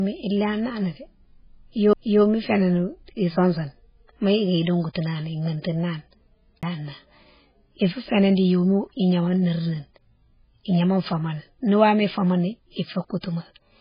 ilanani lé yomé féni sousoune mo yike idongoutina ni, iméténina ni, ilana ni, ifou fénan di yomé ignama nérini lé, ignama famani, ni wama famani ifé koutouma